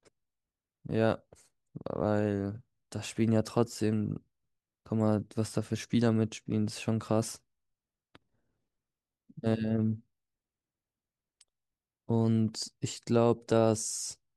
Ja, weil da spielen ja trotzdem Guck mal, was da für Spieler mitspielen, das ist schon krass. Ähm, und ich glaube, dass,